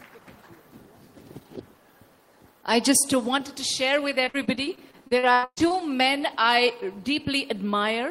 I just wanted to share with everybody there are two men I deeply admire.